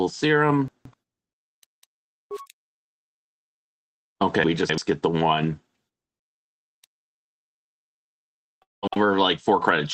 Serum. Okay, we just get the one. we're like four credits